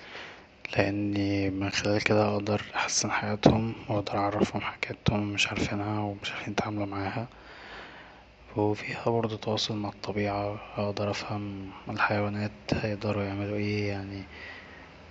لأني من خلال كده هقدر أحسن حياتهم وأقدر اعرفهم حجات هما مش عارفينها ومش عارفين يتعاملو معاها وفيها برضو تواصل مع الطبيعة أقدر أفهم الحيوانات هيقدرو يعملو اي يعني